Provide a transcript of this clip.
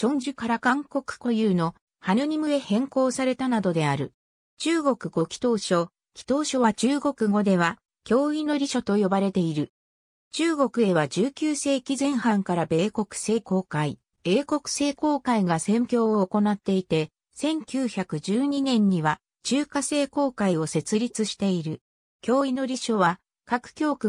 チョンジュから韓国固有の、ハヌニムへ変更されたなどである。中国語祈祷書、祈祷書は中国語では、教祈り書と呼ばれている。中国へは19世紀前半から米国聖公会、英国聖公会が宣教を行っていて、1912年には中華聖公会を設立している。教祈り書は各教区